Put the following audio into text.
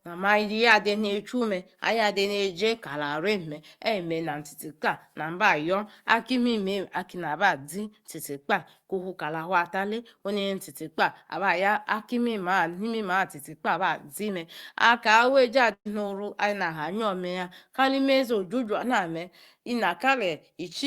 na ma ya. de ne chu me kaleje kalaror nam kps aba yor akim mimiem me. Aka weje ade onuru ana ha nyor meya, kali mezi ojuju aname, inakakaki ichicha